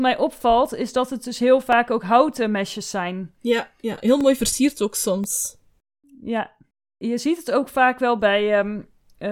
mij opvalt, is dat het dus heel vaak ook houten mesjes zijn. Ja, ja heel mooi versierd ook soms. Ja, je ziet het ook vaak wel bij um,